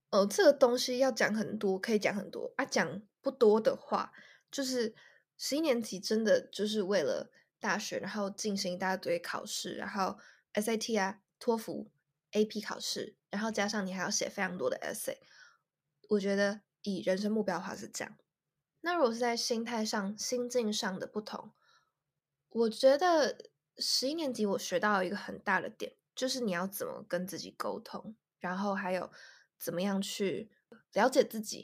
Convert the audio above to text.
哦，这个东西要讲很多，可以讲很多啊，讲不多的话就是。十一年级真的就是为了大学，然后进行一大堆考试，然后 S A T 啊、托福、A P 考试，然后加上你还要写非常多的 essay。我觉得以人生目标的话是这样。那如果是在心态上、心境上的不同，我觉得十一年级我学到一个很大的点，就是你要怎么跟自己沟通，然后还有怎么样去了解自己，